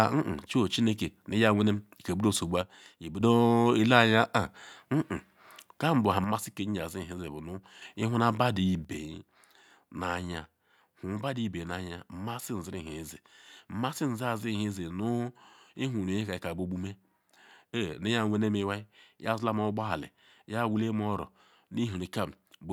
choi hehen chineke nu ya wenem igbudo ozogba ileanya kpa hehen. Ka bu nha masi ke yaziri bu nu ihuna madu ibeyi anya ihubedi eveyi nanya nmasiziri hezi nnasi zazi nu hezi nu ihuru nyeka ka be gbume ayi nu jiwa wenem iwai yesulem ogbali ya wulen oro iherikam be